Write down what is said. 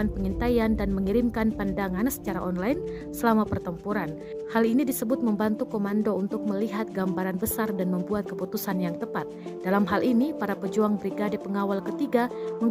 pengintaian dan mengirimkan pandangan secara online selama pertempuran. Hal ini disebut membantu komando untuk melihat gambaran besar dan membuat keputusan yang tepat. Dalam hal ini, para pejuang Brigade Pengawal Ketiga